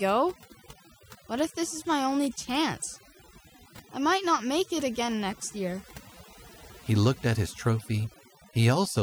go? What if this is my only chance? I might not make it again next year. He looked at his trophy. He also